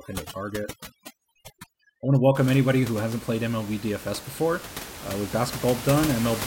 looking to target. I want to welcome anybody who hasn't played MLB DFS before. Uh, with basketball done, MLB